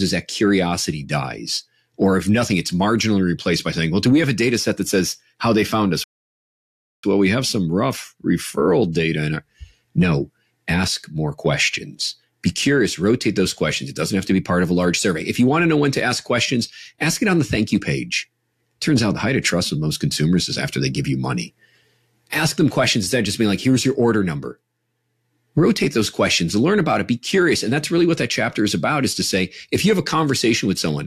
is that curiosity dies. Or if nothing, it's marginally replaced by saying, well, do we have a data set that says how they found us? Well, we have some rough referral data in our. No, ask more questions be curious, rotate those questions. It doesn't have to be part of a large survey. If you want to know when to ask questions, ask it on the thank you page. Turns out the height of trust with most consumers is after they give you money. Ask them questions instead of just being like, here's your order number. Rotate those questions, learn about it, be curious. And that's really what that chapter is about is to say, if you have a conversation with someone,